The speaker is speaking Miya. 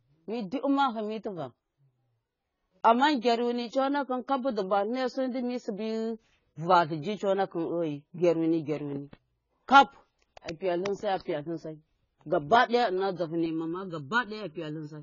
mi tivan diɓi maha ama gyaryuni conakɨm kap a mbayasai. su ndɨ mi vatlɨ jeyi ji conanakɨn e yi gyaruni gyaruni kap a piya tlɨnsai a piya tlɨnsai gaba ɗaya ɨna zafu nima ma gaba ɗaya a piya tlɨnsai